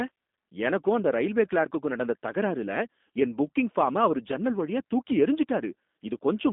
எனக்கும் அந்த ரயில்வே கிளார்குக்கும் நடந்த தகராறுல என் புக்கிங் ஃபார்ம அவரு ஜன்னல் வழியா தூக்கி எறிஞ்சுட்டாரு, இது கொஞ்சங்கூட